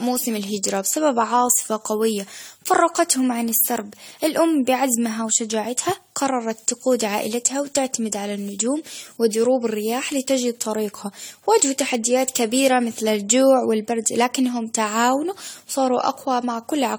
موسم الهجرة، بسبب عاصفة قوية فرقتهم عن السرب، الأم بعزمها وشجاعتها قررت تقود عائلتها، وتعتمد على النجوم ،ودروب الرياح لتجد طريقها، واجهت تحديات كبيرة، مثل الجوع، والبرد لكنهم تعاونوا صاروا أقوى مع كل